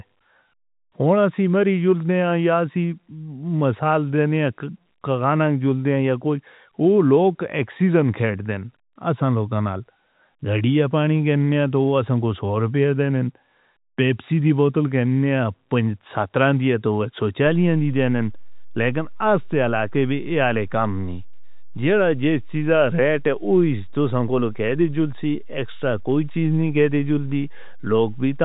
ہونہ اسی مری جڑ دے ہیں یا اسی مسال دے ہیں، کاغانوں جڑ دے ہیں یا کوئی، وہ لوگ ایکسیزن کھاٹ دے ہیں، آسان لوگوں نال۔ گھڑیہ پانی کہنے ہیں تو وہ آسان کو سو روپے دے دے ہیں، پیپسی دی بوتل کہنے ہیں، ستران دی ہے تو وہ سوچالیاں دی دے دے ہیں۔ لیکن اس تے علاقے ویں ایہ آلئے کام نہیں۔ جیڑا جی سیزہ ریٹ ہے، اوہ ہی تو سان کو لو کہہ دے جڑ سی، ایکسٹا کوئی چیز نہیں کہہ دے جڑ دی، لوگ بھی